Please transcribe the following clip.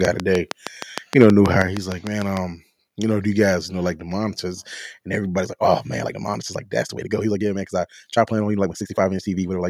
guy today, you know, new hire, he's like, Man, um, you know, do you guys know like the monitors? And everybody's like, Oh man, like the monitors, like that's the way to go. He's like, Yeah, man, because I try playing on, you know, like my sixty five inch TV, whatever like